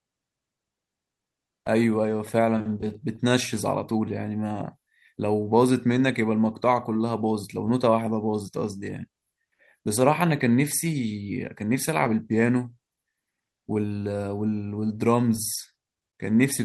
ايوه ايوه فعلا بت- بتنشز على طول يعني ما لو باظت منك يبقى المقطعه كلها باظت لو نوتة واحده باظت قصدي يعني بصراحه انا كان نفسي كان نفسي العب البيانو وال... وال... والدرامز كان نفسي